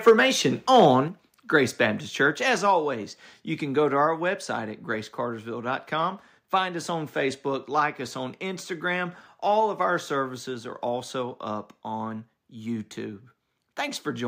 information on Grace Baptist Church, as always, you can go to our website at gracecartersville.com. Find us on Facebook, like us on Instagram. All of our services are also up on YouTube. Thanks for